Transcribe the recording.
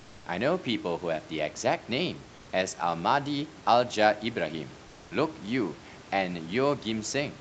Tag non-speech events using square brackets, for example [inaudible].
I know people who have the exact name as Almahdi Al [unintelligible] Ibrahim Loke Yew and Yeoh Ghim Seng